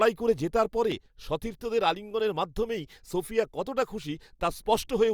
লড়াই করে জেতার পরে সতীর্থদের আলিঙ্গনের মাধ্যমেই সোফিয়া কতটা খুশি, তা স্পষ্ট হয়ে